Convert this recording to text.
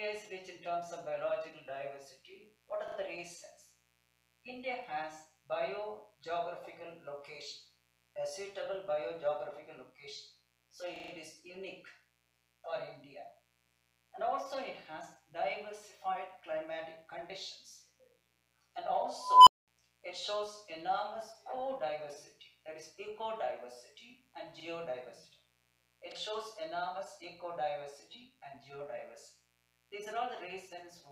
is rich in terms of biological diversity. What are the reasons? India has biogeographical location, a suitable biogeographical location. So it is unique for India. And also it has diversified climatic conditions. And also it shows enormous co-diversity, that is eco-diversity and geodiversity. It shows enormous eco-diversity and geodiversity. These are all the reasons